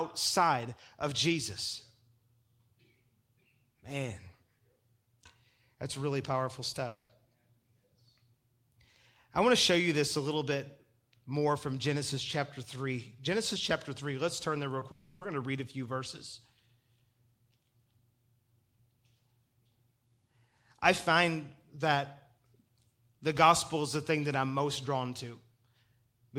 outside of Jesus. Man, that's really powerful stuff. I want to show you this a little bit more from Genesis chapter 3. Genesis chapter 3, let's turn there real quick going to read a few verses. I find that the gospel is the thing that I'm most drawn to